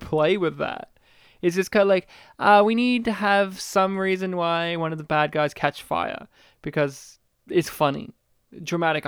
play with that. It's just kind of like, uh, we need to have some reason why one of the bad guys catch fire because it's funny. Dramatic